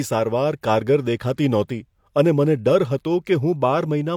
સારવાર કારગર દેખાતી નહોતી, અને મને ડર હતો કે હું બાર મહિનામાં